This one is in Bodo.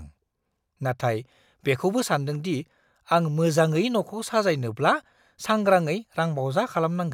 नाथाय बेखौबो सान्दों दि आं मोजाङै न'खौ साजायनोब्ला सांग्राङै रांबावजा खालामनांगोन!